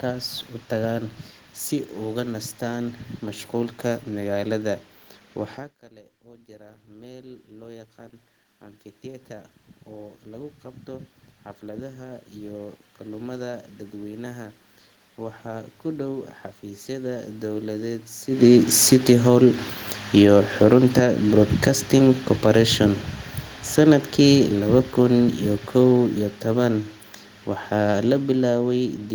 halkaas u tagaan si ay uga nastaan mashquulka magaalada. Waxa kale oo jira meel loo yaqaan amphitheatre oo lagu qabto xafladaha iyo kulamada dadweynaha. Waxaa ku dhow xafiisyada dowladeed sida City Hall iyo xarunta Kenya Broadcasting Corporation. Sanadkii laba kun iyo kow iyo toban, waxaa la bilaabay